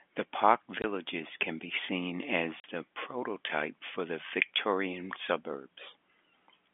The park Villages can be seen as the prototype for the Victorian suburbs.